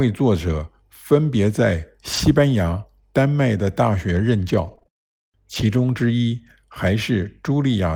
位作者分别在西班牙、丹麦的大学任教，其中之一。还是茱莉亚